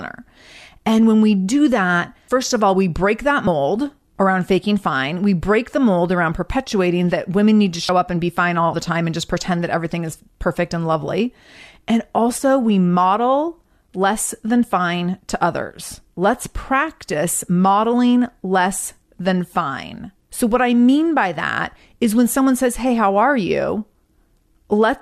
honor. And when we do that, first of all, we break that mold around faking fine. We break the mold around perpetuating that women need to show up and be fine all the time and just pretend that everything is perfect and lovely. And also, we model less than fine to others. Let's practice modeling less than fine. So, what I mean by that is when someone says, Hey, how are you? let